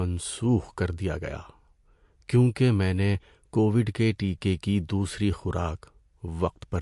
منسوخ کر دیا گیا کیونکہ میں نے کووڈ کے ٹیکے کی دوسری خوراک وقت پر